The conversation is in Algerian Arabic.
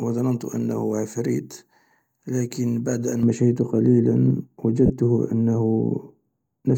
و ضننت أنه عفريت لكن بعد أن مشيت قليلا وجدت أنه نفس